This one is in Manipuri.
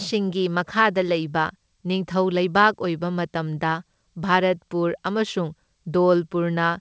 ꯃꯈꯥꯗ ꯂꯩꯕ ꯅꯤꯡꯊꯧ ꯂꯩꯕꯥꯛ ꯑꯣꯏꯕ ꯃꯇꯝꯗ ꯚꯥꯔꯠꯄꯨꯔ ꯑꯃꯁꯨꯡ ꯙꯣꯜꯄꯨꯔꯅ